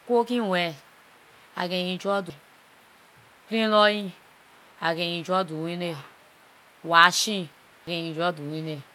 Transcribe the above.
Cooking work, I can enjoy doing Cleaning I can enjoy doing it. Washing, can enjoy doing it.